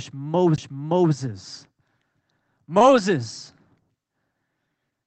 Moses, Moses,